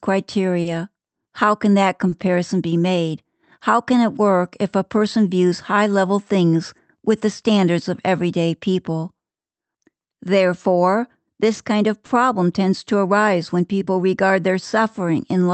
criteria. How can that comparison be made? How can it work if a person views high level things with the standards of everyday people? Therefore, this kind of problem tends to arise when people regard their suffering in